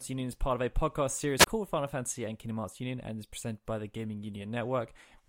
Union is part of a podcast series called Final Fantasy and Kingdom Hearts Union and is presented by the Gaming Union Network. We